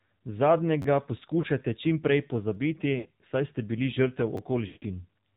Zadnjega poskušajte čim prej pozabiti, saj ste bili žrtev okoliščin.